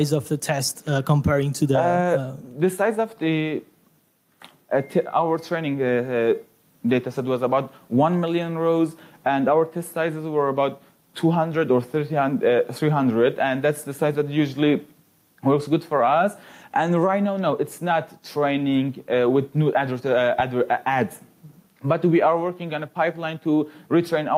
of the test uh, comparing to the... Uh, uh, the size of the... Uh, our training data set was about 1 million rows, and our test sizes were about 200 or 300, and that's the size that usually works good for us. And right now, no, it's not training uh, with new uh, adver adver uh, ads. But we are working on a pipeline to retrain